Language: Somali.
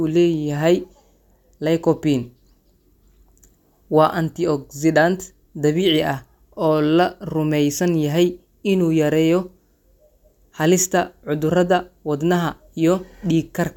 uu leeyahay lycopene, waa antioxidant dabiici ah oo la rumeysan yahay inuu yareeyo halista cudurrada wadnaha iyo dhiig-karka.